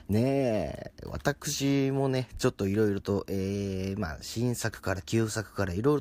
ねえ、私もね、ちょっといろいろと、えー、まあ、新作から旧作からいろいろ